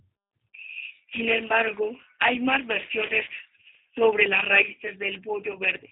Sin embargo, hay más versiones sobre las raíces del bollo verde.